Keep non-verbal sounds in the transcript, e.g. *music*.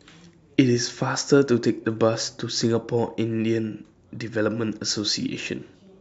*noise* IT IS faster to Take The Bus to Singapore Indian Development Association